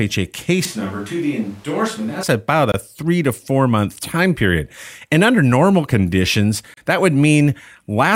FHA case number to the endorsement, that's about a three to four month time period. And under normal conditions, that would mean Last